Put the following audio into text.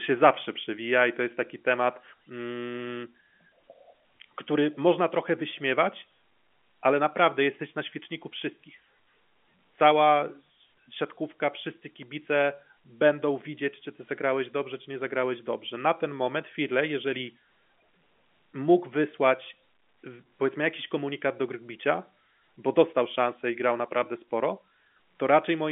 się zawsze przewija, i to jest taki temat, mm, który można trochę wyśmiewać, ale naprawdę jesteś na świeczniku wszystkich. Cała siatkówka, wszyscy kibice będą widzieć, czy ty zagrałeś dobrze, czy nie zagrałeś dobrze. Na ten moment Firle, jeżeli mógł wysłać powiedzmy jakiś komunikat do Grbicia, bo dostał szansę i grał naprawdę sporo, to raczej moim